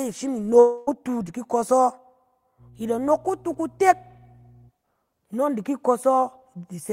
i shim inok kutu i di ki kɔsɔ. I da nok kutu kutek nɔng i di ki kɔsɔ, i sɛ